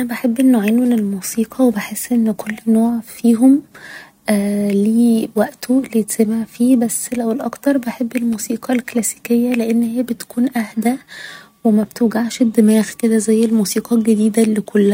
بحب النوعين من الموسيقى و بحس ان كل نوع فيهم ليه وقته اللي يتسمع فيه بس لو الاكتر بحب الموسيقى الكلاسيكية لان هي بتكون اهدى و مبتوجعش الدماغ كده زي الموسيقى الجديدة اللي